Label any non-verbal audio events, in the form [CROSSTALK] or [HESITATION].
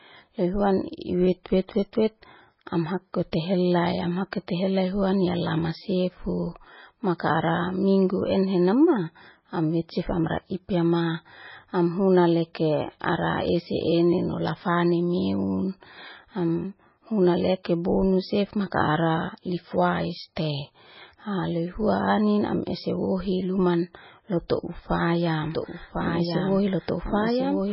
loy huan iwet wet wet wet am hakote helay, am hokete helay huan ya lama sefu, makaram minggu enhe nama, am hitsif amra ipya ma, am huna leke ara ese ara esnino lafani meun am huna leke bunsef maka ara ifwaist [HESITATION] loy huan anin, am ese wohi luman lotu ufaya, am wohi lotu ufayam